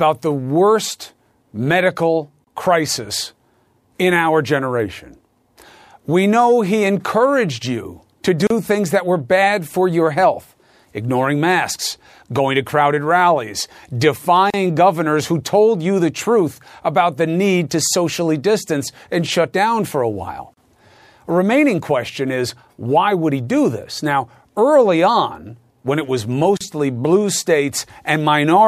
about the worst medical crisis in our generation. We know he encouraged you to do things that were bad for your health, ignoring masks, going to crowded rallies, defying governors who told you the truth about the need to socially distance and shut down for a while. A remaining question is why would he do this? Now, early on, when it was mostly blue states and minorities